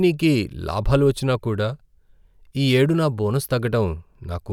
కంపెనీకి లాభాలు వచ్చినా కూడా, ఈ ఏడు నా బోనస్ తగ్గడం నాకు